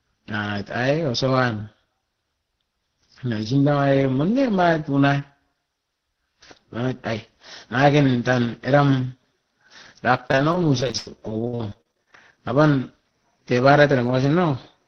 ait ai osowan, nais indai manowe omai tunai manit ai. Nangakain tan eram raktan nougu sesip oboam, avan tebaret dera makasi inno